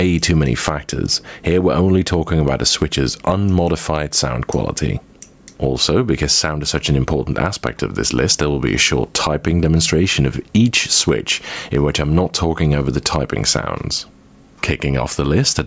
too many factors. Here we're only talking about a switcher's unmodified sound quality. Also, because sound is such an important aspect of this list, there will be a short typing demonstration of each switch, in which I'm not talking over the typing sounds. Kicking off the list at